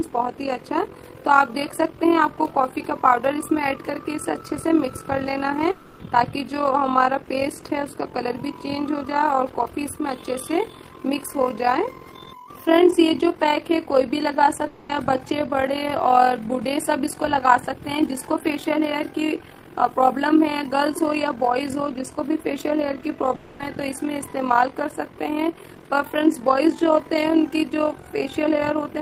बहुत ही अच्छा तो आप देख सकते हैं आपको कॉफ़ी का पाउडर इसमें ऐड करके इसे अच्छे से मिक्स कर लेना है ताकि जो हमारा पेस्ट है उसका कलर भी चेंज हो जाए और कॉफ़ी इसमें अच्छे से मिक्स हो जाए फ्रेंड्स ये जो पैक है कोई भी लगा सकता है बच्चे बड़े और बूढ़े सब इसको लगा सकते हैं जिसको फेशियल हेयर की प्रॉब्लम है गर्ल्स हो या बॉयज़ हो जिसको भी फेशियल हेयर की प्रॉब्लम है तो इसमें इस्तेमाल कर सकते हैं पर फ्रेंड्स बॉयज़ जो होते हैं उनकी जो फेशियल हेयर होते